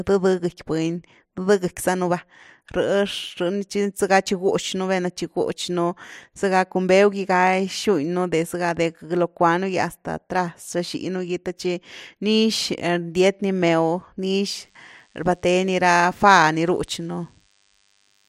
dë-dë gëcky buny, dë-dë gëcky zanu va, rh-rh ni tchi zëga tchi gútchnu velna tchi gútchnú zega cun bew gy ga gyxunnu de zëga de lo kuanu gy hasta atrás xaxinu gy. th tchi nix rndietni mew, nix rbateni ra fa ni rutchnu.